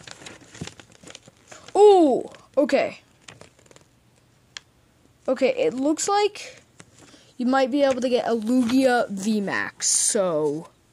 Ooh, okay. Okay, it looks like you might be able to get a Lugia VMAX, so...